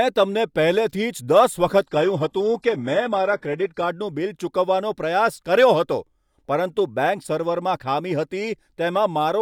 તમને પહેલેથી જ દસ વખત કહ્યું હતું કે મેં મારા ક્રેડિટ કાર્ડનું બિલ ચૂકવવાનો પ્રયાસ કર્યો હતો, પરંતુ બેંક સર્વરમાં ખામી હતી. તેમાં મારો